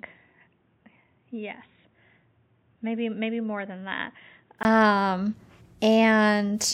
Yes. Maybe, maybe more than that. Um, and